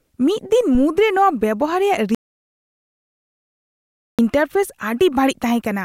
ᱢᱤᱫ ᱫᱤᱱ ᱢᱩᱫᱨᱮ ᱱᱚᱶᱟ ᱵᱮᱣᱦᱟᱨ ᱨᱮᱭᱟᱜ ᱤᱱᱴᱟᱨᱯᱷᱮᱥ ᱟᱹᱰᱤ ᱵᱟᱹᱲᱤᱡ ᱛᱟᱦᱮᱸ ᱠᱟᱱᱟ